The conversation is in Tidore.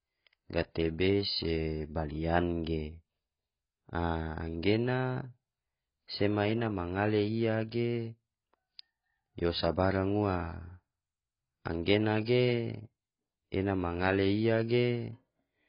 gatebe se balian ge, aa anggena sema ena ma ngale iya ge yo sabarang ua, anggena ge ena ma ngale iya ge